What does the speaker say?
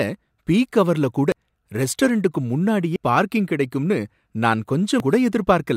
பீக்ஹவர்லகூட ரெஸ்டாரண்ட்டுக்கு முன்னாடியே பார்க்கிங் கிடைக்கும்னு நான் கொஞ்சங்கூட எதிர்பார்க்கல.